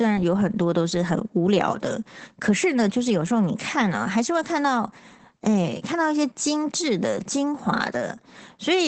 然有很多都是很无聊的，可是呢，就是有时候你看呢，还是会看到，哎，看到一些精致的精华的，所